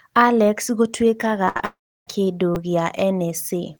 Alex gũtuĩkaga kĩndũ gĩa n. s. a.